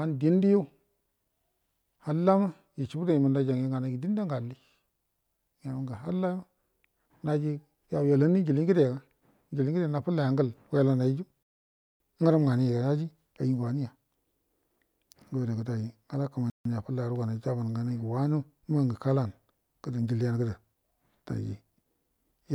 wanə dində du hallama ishubu iməndai ja nya nganai ngə dində mangə alli migan ngə halla naji yan yalanni njilə ngə dega njili ngəde nafullai angal wailanaju ngəram nganai yaji aimgə wanəya ngo adaga dai da kəmani affullai aruganai jaman nganai ngə wanə mangə kalan gədə njiliyan gədə dai